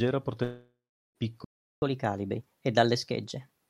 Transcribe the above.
protezione piccoli calibri e dalle schegge.